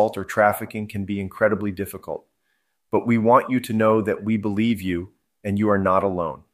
or trafficking can be incredibly difficult. But we want you to know that we believe you and you are not alone.